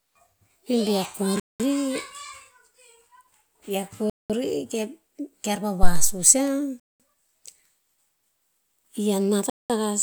I bi a kori, bi a kori, ke, kear pa vasus yiah, i a nat akah